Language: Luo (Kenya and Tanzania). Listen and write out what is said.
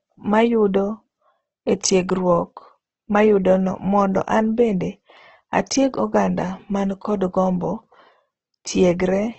mayudo etiegruok mayudono mondo an bende atieg oganda man kod gombo tiegre